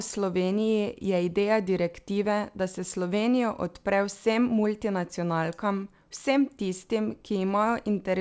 Sloveniji, je ideja direktive, da se Slovenijo odpre vsem multinacionalkam, vsem tistim, ki imajo interes